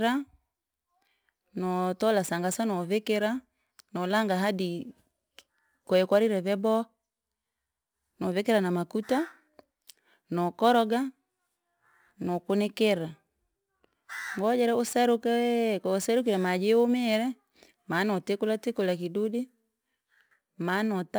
notola sangasa novikira, nalonga hadi ki- koya korire vyaboha, novikira namakuta, nokoroga, nokunikirira. Ngojere ueruke wee ko- serekire maji yumire, manotikula tikula kidudi, manotawula,